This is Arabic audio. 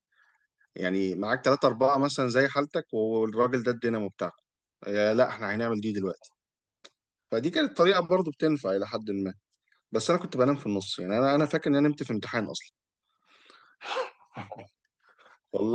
يعني معاك ثلاثة أربعة مثلا زي حالتك والراجل ده الدينامو بتاعكم آه، لا احنا هنعمل دي دلوقتي فدي كانت طريقة برضو بتنفع إلى حد ما بس أنا كنت بنام في النص يعني أنا أنا فاكر إن أنا نمت في امتحان أصلا والله